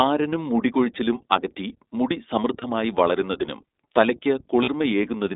താരനും മുടികൊഴിച്ചിലും അകറ്റി മുടി സമൃദ്ധമായി വളരുന്നതിനും തലയ്ക്ക് കുളിർമയേകുന്നതിനും